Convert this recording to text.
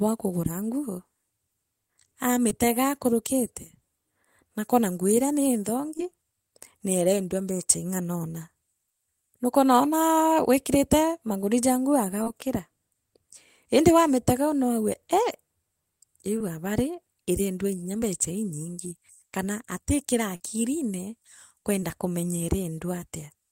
bwa kuguraa nguu, aamitega aakurukite, naakwo nguu iria niinthongi. neeriendua mbecha igaroona nukwuna oonaa wikirite maguri jaa nguu agookira, indi aamitegou noo auge ii iu aba rii iriendua nya mbecha inyingi, kana atikire akirine kwenda kumenya enendua atia